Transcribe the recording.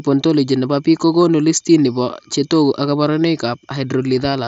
ontology nebo biik kokoonu listini bo chetogu ak kaborunoik ab Hydrolethalus